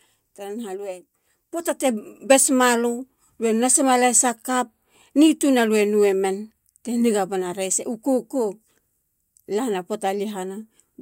tara naha lue. poata te besma lu. lue nasima lahisa cup. nituna lue nowemen. te nuga mena rese. u koko. lana poata lehana.